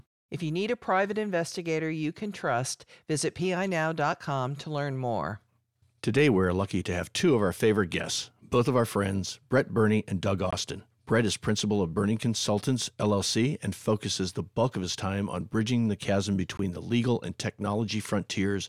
If you need a private investigator you can trust, visit PINow.com to learn more. Today, we're lucky to have two of our favorite guests, both of our friends, Brett Burney and Doug Austin. Brett is principal of Burney Consultants, LLC, and focuses the bulk of his time on bridging the chasm between the legal and technology frontiers